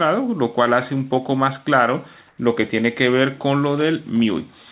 lo cual hace un poco más claro lo que tiene que ver con lo del MIUI.